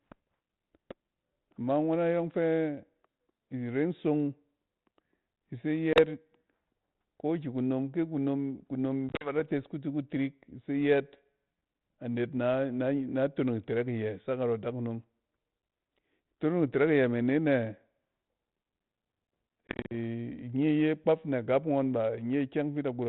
Ama ngɔn ayɔng fɛ iren song ise yɛɛt ko ki kunom, ki kunom, kunom. Fɛ ba da tes ku ti ku tirik i se yɛɛt anet na-na tonong itɛerɛk iyɛ sak arɔ adakunom. Tonong itɛrɛk iyɛ me nɛ? I-nye iye kpaf nɛ a gap ngɔn ba inye kyɔng fi ida got